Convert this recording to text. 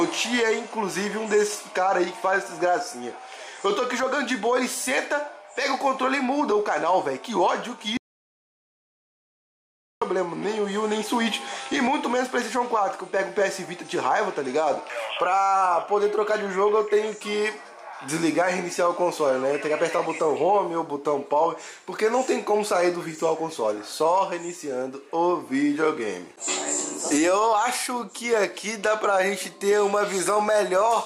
tio é inclusive um desses cara aí que faz essas gracinhas. Eu tô aqui jogando de boa, ele senta, pega o controle e muda o canal, velho. Que ódio que problema, nem o Wii U, nem Switch, e muito menos PlayStation 4, que eu pego o PS Vita de raiva, tá ligado? Pra poder trocar de jogo eu tenho que desligar e reiniciar o console, né? Eu tenho que apertar o botão home ou o botão power, porque não tem como sair do virtual console, só reiniciando o videogame. Eu acho que aqui dá pra gente ter uma visão melhor